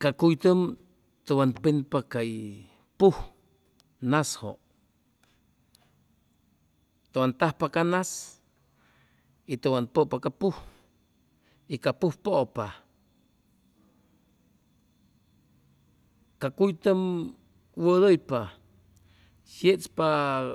ca cuytʉm tʉwan penpa cay puj nasjʉ tʉwan tajpa ca nas y tʉwan pʉpa ca pujy ca puj pʉpa ca cuytʉm wʉdʉypa yechpa